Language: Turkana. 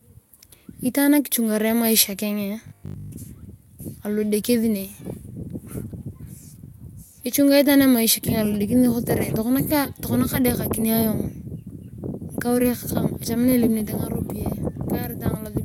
Itaan akichungare emaisha keng alodekesinei kotere tokona kadokakin ayong ngikaurek kang echamakina elemuneto ngaropiyae kayareta ayong